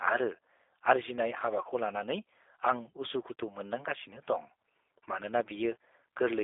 आरो आर्जिनाय हाबाखौ लानानै आं उसु-खुथु मोनदांगासिनो दं, मानोना बेयो गोरलै